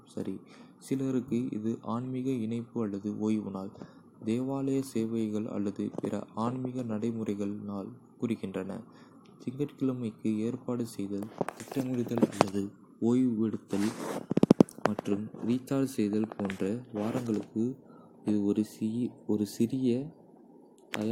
அந்த சாத்தியக்கூறு உள்ளதா அல்லது வேறு